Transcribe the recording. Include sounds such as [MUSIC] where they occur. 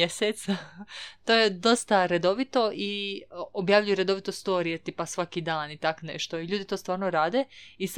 mjesec. [LAUGHS] to je dosta redovito i objavljuju redovito storije, tipa svaki dan i tak nešto. I ljudi to stvarno rade i